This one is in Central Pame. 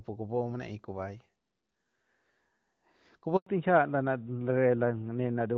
rapu kupu manaei kubai kupu stinjia nda ndr ndr ne naru